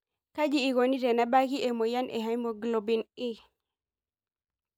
Kaji eikoni tenebaki emoyian e hemoglobin E?